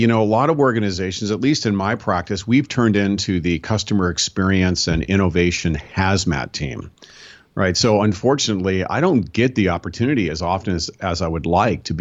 you know, a lot of organizations, at least in my practice, we've turned into the customer experience and innovation hazmat team. Right. So unfortunately, I don't get the opportunity as often as, as I would like to